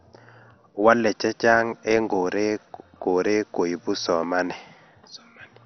walee chechang en koree koibuu somanee